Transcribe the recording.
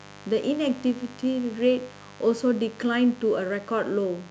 the inactivity rate also declined to a record low